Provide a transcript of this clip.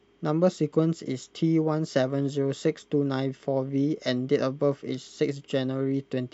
Number Sequence is T one seven zero six two nine four V and date of birth is six January twenty